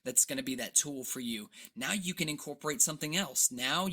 that's going to be that tool for you. Now you can incorporate something else. Now you